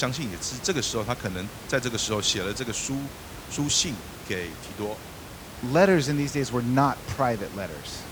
相信也是这个时候，他可能在这个时候写了这个书书信给提多。Letters in these days were not private letters.